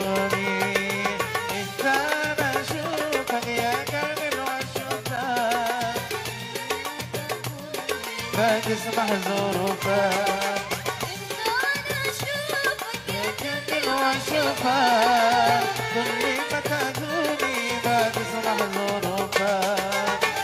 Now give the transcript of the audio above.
ما تسمح ظروفك واشوفك كل ما تعزوني ما تسمح ظروفك